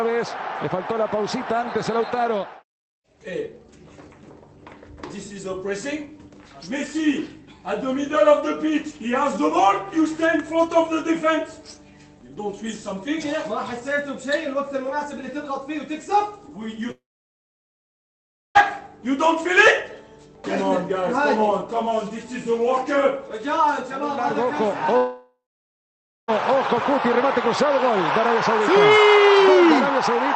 vez. Le faltó la pausita antes a Lautaro. Eh, this is a Messi, at the middle of the pitch, he has the ball, you stay in front of the defense. دونت فيل something ما حسيت بشيء الوقت المناسب اللي تضغط فيه وتكسب when you back you don't feel it Come on guys, come on, come on, this is a walker. Ojo, ojo Cuti, remate cruzado, gol de Arabia Saudita. ¡Sí! Gol de Arabia Saudita,